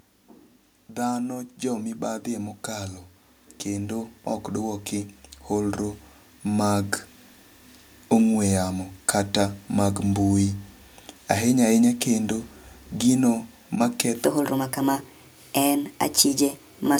dhano jomibadhi e mokalo. Kendo ok duoki holro mag ong'we yamo kata mag mbui. Ahinya ahinya kendo gino maketho holro ma kama en achije